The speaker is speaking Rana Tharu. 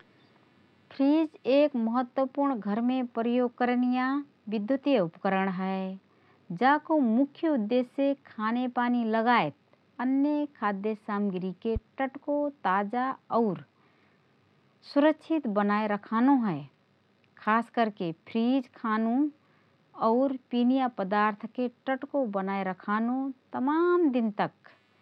फ्रिज एक महत्वपूर्ण घरमे प्रयोग करनिया विधुतीय उपकरण हए । जाको मुख्य उद्देश्य खानेपानी लगायत अन्य खाद्य सामाग्रीके टटको ताजा और सुरक्षित बनाए रखानो हए । खास करके फ्रिज खानु और पिनिया पदार्थके टटको बनाए रखानो, तमान दिनतक